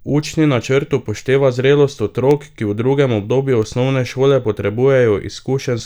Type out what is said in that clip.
Učni načrt upošteva zrelost otrok, ki v drugem obdobju osnovne šole potrebujejo izkušenjsko